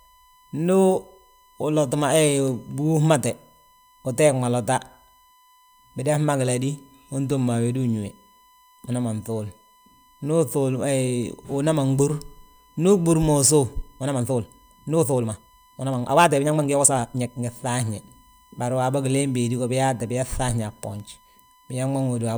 ndu uloti ma, binwusmate uteeg ma lota, bidas ma giladí, untúm ma a wédi uñúwe, unan ma ŧuul. Ndu uŧuul, heyi unan ma ɓúr, ndu uɓúr ma usów, uman ŧuul, ndu uŧuul ma, uman, a waati we biñaŋ ngi yo wosa ñég ngi fŧafñe. Bari waabo ngi gileen béedi go biyaate, biyaa fŧafñe aa bboonj, biñaŋ ŋóodu waabo